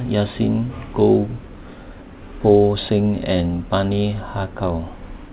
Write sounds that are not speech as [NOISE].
Yasin Goh [NOISE] Poh Seng and Bani Haykal